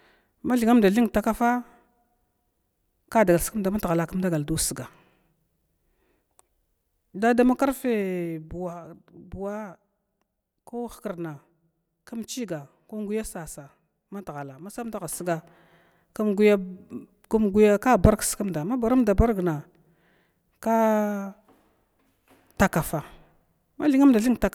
mathu manda thung takafa, kadagal kskmd dama tughala kmdaga da usga, dadama kace buwa ko hkrdna kmchiga kmguya sasa ma tughala ma samdahanusga kmguya ka barg kskmɗa mabaramdabarna, ka guya takafa ma thinnamda thir kta